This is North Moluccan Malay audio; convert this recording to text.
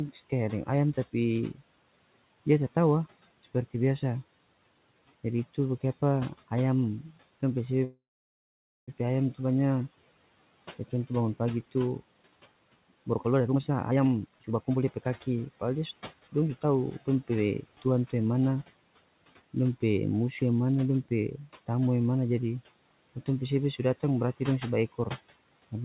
kaya deng ayam tapi dia tatawa seperti biasa jadi itu bikapa ayam tong pe sebe pe ayam tu banya kaya contoh bangun pagi itu baru kaluar dari rumah sa ayam so bakumpul depe kaki padahal dia dong so tau dong pe tuang tu yang mana dong pe musuh yang mana dong pe tamu yang mana jadi kalu tong pe sebe so datang berati dong so ba ekor baru